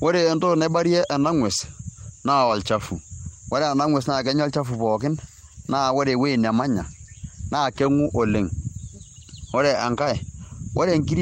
Ore entoki naibarie ena ng'ues naa olchafu. Ore ena ng'ues naake enya olchafu pookin naa ore ewuei nemanya naa keng'u oleng'. Ore enkae ore nkirik